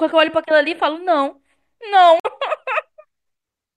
que eu olho pra aquilo ali e falo, não, não.